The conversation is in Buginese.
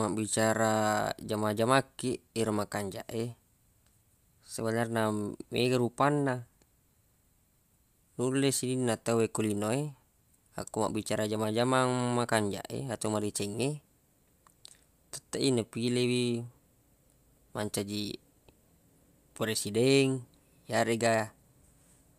mabbicara jama-jamang kiq ero makanjaq e sebenar na mega rupanna nulle sininna tawwe ki lino e akko mabbicara jama-jamang makanjaq e ato madecengnge tetteq i na pile wi mancaji presideng yaregga